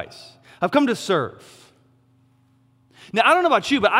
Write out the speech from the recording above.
I've come to serve. Now, I don't know about you, but I've